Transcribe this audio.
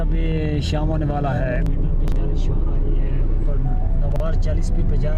ابھی شام ہونے والا ہے بار چالیس بھی پہ جا